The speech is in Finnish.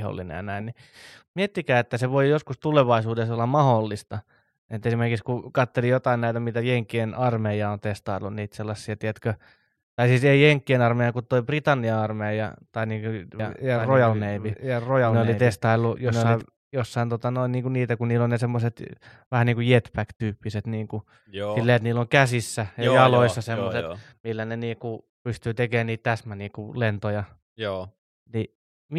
vihollinen ja näin, niin miettikää, että se voi joskus tulevaisuudessa olla mahdollista. Et esimerkiksi kun katselin jotain näitä, mitä Jenkien armeija on testaillut, niin sellaisia, tiedätkö, tai siis ei Jenkkien armeija, kuin toi Britannian armeija, tai kuin, niinku, ja Royal Navy, kun ne oli testaillut jossain, jossain tota, noin, kuin niinku niitä, kun niillä on ne semmoiset vähän niin kuin jetpack-tyyppiset, kuin, niinku, silleen, että niillä on käsissä ja joo, jaloissa semmoiset, millä ne niin kuin, pystyy tekemään niitä täsmä niinku, lentoja. Joo. Niin